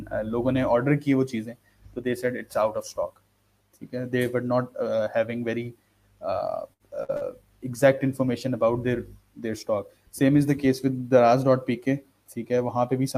uh, uh, लोगों ने order किए वो चीज़ें तो they said it's out of stock ठीक है they were not having very exact information about their their stock same is the case with Daraz dot P K ठीक है वहाँ पे भी